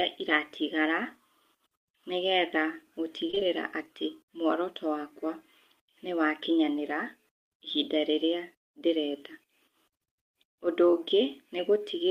iratigara, nĩgetha gũtigĩrĩra atĩ muoroto wakwa nĩwakinyanĩra ihinda rĩrĩa ndĩrenda. Ũndũ ũngĩ nĩ gũtigĩrĩra